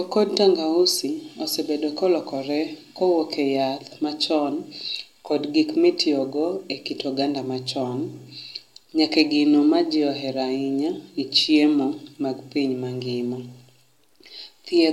kod tangausi osebedo kolokore kowuok e yath machon kod gik mitiyo go e keto oganda machon, nyaka e gino ma jii ohero ahinya e chiemo mag piny mangima. Thieth